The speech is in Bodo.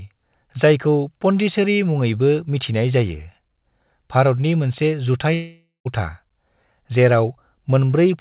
जायखौ पन्डिचेरी मुङैबो मिथिनाय जायो, भारतनि मोनसे जुथाइ आवथा, जेराव मोनब्रै